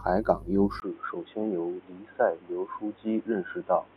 海港优势首先由黎塞留枢机认识到。